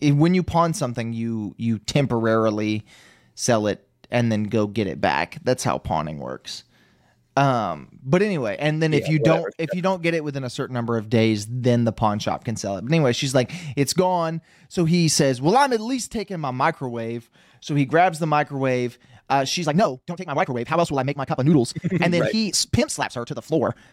when you pawn something, you you temporarily sell it and then go get it back. That's how pawning works. Um, but anyway, and then yeah, if you whatever. don't if you don't get it within a certain number of days, then the pawn shop can sell it. But anyway, she's like, it's gone. So he says, well, I'm at least taking my microwave. So he grabs the microwave. Uh, she's like, no, don't take my microwave. How else will I make my cup of noodles? and then right. he pimp slaps her to the floor.